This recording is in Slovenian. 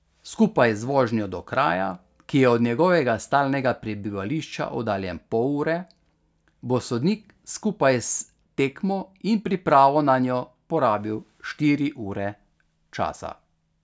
Skupaj z vožnjo do kraja, ki je od njegovega stalnega prebivališča oddaljen pol ure, bo sodnik skupaj s tekmo in pripravo nanjo porabil štiri ure časa.